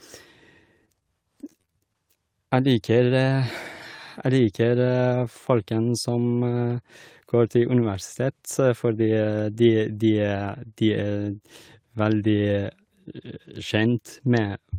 æ liker Jeg liker folkene som går til universitet fordi de e de e de er veldig kjent med